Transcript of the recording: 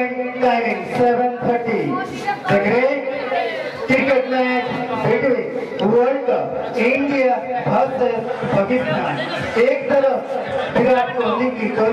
Indian timing 7.30 the great cricket match between World Cup India versus Pakistan. एक तरफ विराट कोहली की टोली